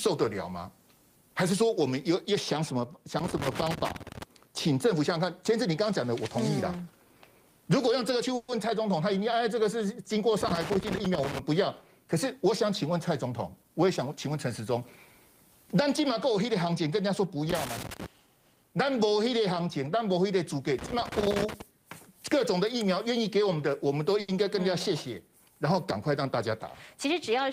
受得了吗？还是说我们有要想什么想什么方法，请政府想想看，前子你刚刚讲的我同意了。如果用这个去问蔡总统，他一定哎这个是经过上海附近的疫苗，我们不要，可是我想请问蔡总统。我也想请问陈时中，咱今嘛够有迄个行情，跟人家说不要吗？咱无迄个行情，咱无迄个资格，今嘛有各种的疫苗愿意给我们的，我们都应该跟人家谢谢，然后赶快让大家打。其实只要